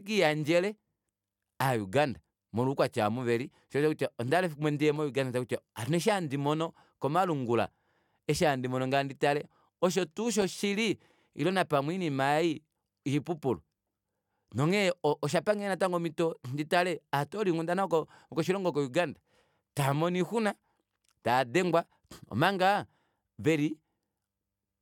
ndikii yandjele aa uganda molwo oukwatya omu veli shoo osho kutya ondahala shoo osho nee kutya ondahala efikulimwe ndiye mo uganda nokupula kutya hano eshi handi mono komalungula eshi handi mono ngee handi tale osho tuu shoshili ile napamwe oinima ei oipupulu nonghee oshapange natango omito nditale ovatoolinghundana vokoshilongo osho uganda taamono oixuna taadengwa omanga veli